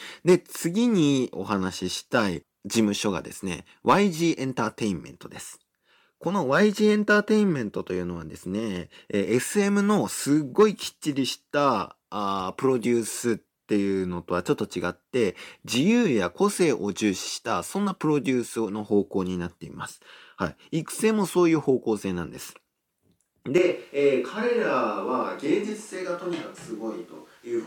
で、次にお話ししたい事務所がですね、YG エンターテインメントです。この YG エンターテインメントというのはですね、SM のすっごいきっちりしたあプロデュースっていうのとはちょっと違って、自由や個性を重視した、そんなプロデュースの方向になっています。はい。育成もそういう方向性なんです。で、えー、彼らは芸術性がとにかくすごいというふ